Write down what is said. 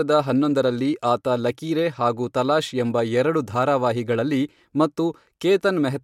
ಹನ್ನೊಂದರಲ್ಲಿ, ಆತ ಲಕೀರೆ ಹಾಗೂ ತಲಾಶ್ ಎಂಬ ಎರಡು ಧಾರಾವಾಹಿಗಳಲ್ಲಿ ಮತ್ತು ಕೇತನ್